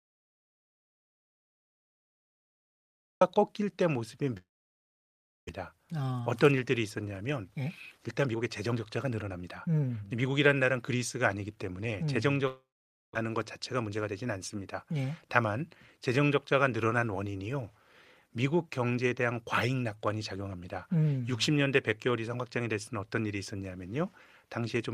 한 꺾일 때 모습이 매우 유사합니다. 아. 어떤 일들이 있었냐면 예. 일단 미국의 재정 적자가 늘어납니다. 음. 미국이란 나라는 그리스가 아니기 때문에 음. 재정 늘어나는 것 자체가 문제가 되진 않습니다. 예. 다만 재정 적자가 늘어난 원인이요. 미국 경제에 대한 과잉 낙관이 작용합니다. 음. 60년대 100개월 이상 확장이 됐을 때는 어떤 일이 있었냐면요. 당시에 좀